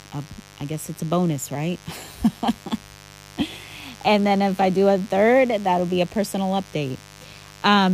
a, I guess it's a bonus, right? and then if I do a third, that'll be a personal update. Um,